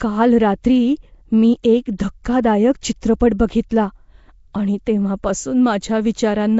काल रात्री मी एक धक्कादायक चित्रपट बघितला, आणि तेव्हापासून माझ्या विचारांना